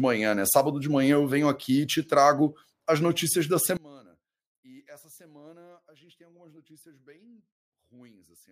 manhã, né? Sábado de manhã eu venho aqui e te trago as notícias da semana. E essa semana a gente tem algumas notícias bem ruins, assim.